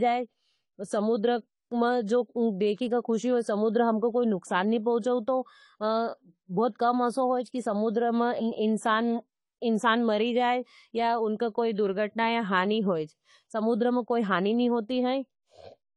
जाएज। समुद्र का देखना से बहुत अच्छो लगत